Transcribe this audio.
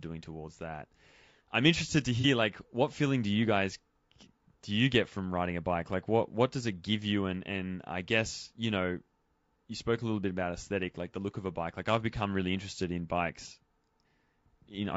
doing towards that. I'm interested to hear like what feeling do you guys do you get from riding a bike? Like what what does it give you? And and I guess you know you spoke a little bit about aesthetic, like the look of a bike. Like I've become really interested in bikes in